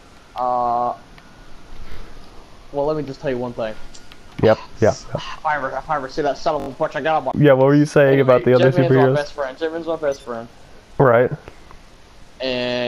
Uh. Well, let me just tell you one thing. Yep. Yeah. If I ever, if I ever see that subtle of I got him. Yeah. What were you saying anyway, about the other Jetman's superheroes? Jetman's my best friend. Jetman's my best friend. Right. And